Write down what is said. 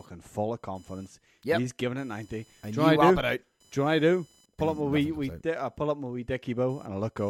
fucking full of confidence. Yeah, he's giving it ninety. and Do you I do? it out. Do I do? Pull up my wee, wee di- I pull up my wee dicky bow, and I look over,